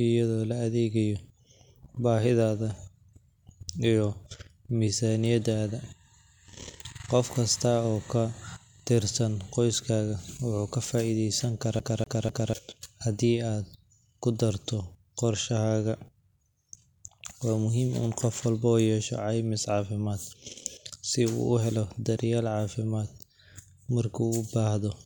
iyadoo la eegayo baahidaada iyo miisaaniyaddaada. Qof kasta oo ka tirsan qoyskaaga wuu ka faa'iidaysan karaa haddii aad ku darto qorshahaaga. Waa muhiim in qof walba yeesho caymis caafimaad si uu u helo daryeel caafimaad marka uu u baahdo.